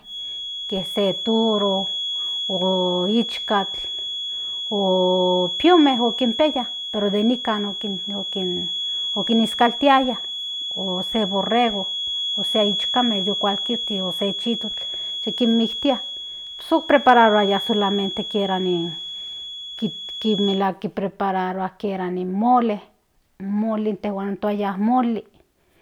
que se toro o ichkatl o piome okinpiaya pero nikan okiniskaltiaya o se borrego se ishkame kualkisti o se chitokl se kinmiktia pus oprpararoa kiera kinmelahuak kiprepararua kierani mole in mole intejuan toaya moli